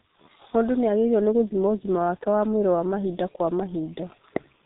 O mũndũ nĩagĩrĩirwo nĩ gũthima ũgima wake wa mwĩrĩ wa mahinda kwa mahinda